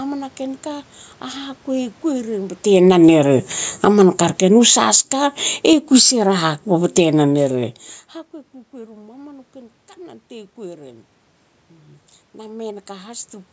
mamana ken ka a haku e kui ren bte nan eri aman karke nu saska e kui sera haku bte nanere. Haku e kukueru mamanu ken kannan te kue ren. Na menaka has tru